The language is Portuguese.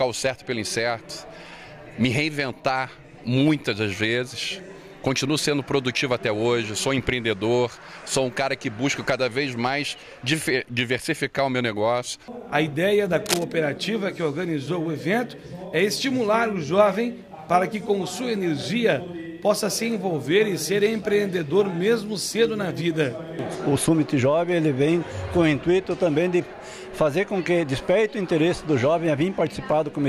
o certo pelo incerto, me reinventar muitas das vezes. Continuo sendo produtivo até hoje, sou empreendedor, sou um cara que busca cada vez mais diversificar o meu negócio. A ideia da cooperativa que organizou o evento é estimular o jovem para que com sua energia possa se envolver e ser empreendedor mesmo cedo na vida. O Summit Jovem ele vem com o intuito também de fazer com que desperte o interesse do jovem a vir participar do